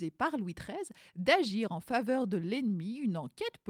par Louis XIII d'agir en faveur de l'ennemi. Une enquête